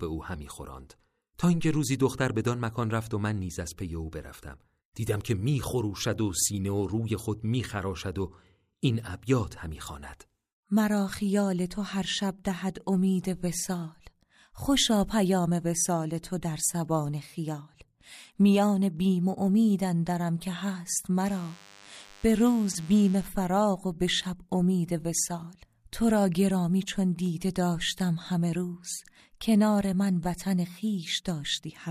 به او همی خوراند تا اینکه روزی دختر بدان مکان رفت و من نیز از پی او برفتم دیدم که می خروشد و سینه و روی خود می خراشد و این ابیات همی خواند مرا خیال تو هر شب دهد امید وسال خوشا پیام وسال تو در سبان خیال میان بیم و امید اندرم که هست مرا به روز بیم فراغ و به شب امید وسال تو را گرامی چون دیده داشتم همه روز کنار من وطن خیش داشتی همه